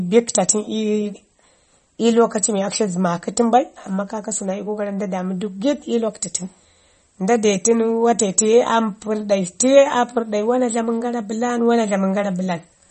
bikta tən ii ii lokaci mii maku tən bai amman kaakasku naa iko gara nda damu du giɗ ii lakutu tən. Nda de tənu wate tiye aa parrɗai tiye aa parrɗai, wana dlamən gara bəlan wana dlamən gara bəlan.